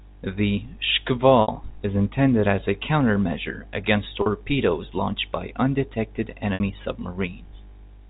The "Shkval" is intended as a countermeasure against torpedoes launched by undetected enemy submarines.